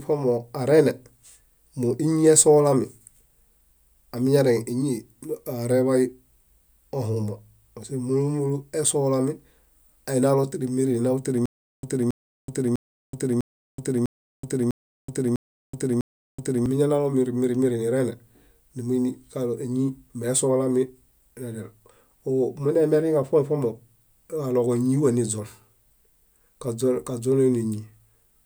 miṗomo areene, móeñi esohulami amiñara éñieereḃai ohuumo pase moesohulami ainau tíri miri ninau amiñanalo tíri miri miri nimbiereene, moini kalo éñimesohulami nedial, mineemeriŋa ṗomo, kalooġom íñiwa niźon. Kaźonenéñi